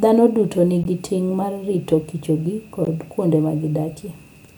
Dhano duto nigi ting' mar ritokichogi kod kuonde ma gidakie.